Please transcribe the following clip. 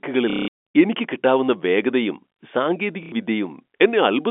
ബൈക്കുകളിൽ എനിക്ക് കിട്ടാവുന്ന വേഗതയും സാങ്കേതിക വിദ്യയും എന്നെ